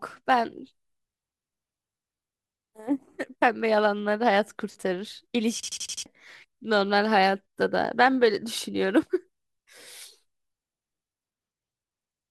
ben pembe yalanları hayat kurtarır. İlişkide normal hayatta da. Ben böyle düşünüyorum.